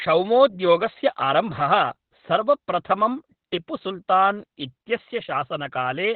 मैसूरुक्षौमोद्योगस्य आरम्भः सर्वप्रथमं टिप्पुसुल्तान् इत्यस्य शासनकाले